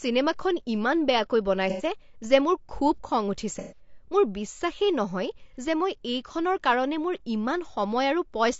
চিনেমাখন ইমান বেয়াকৈ বনাইছে যে মোৰ খুব খং উঠিছে। মোৰ বিশ্বাসেই নহয় যে মই এইখনৰ কাৰণে মোৰ ইমান সময় আৰু পইচা